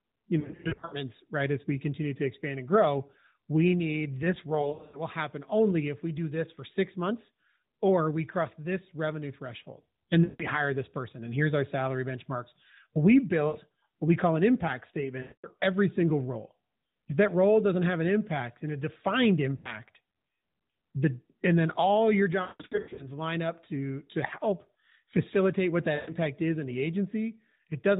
you know, new departments, right, as we continue to expand and grow, we need this role, and it will happen only if we do this for six months, or we cross this revenue threshold, and hire this person. And here's our salary benchmarks. We built what we call an impact statement for every single role if that role doesn't have an impact and a defined impact, the and then all your job descriptions line up to to help facilitate what that impact is in the agency, it doesn't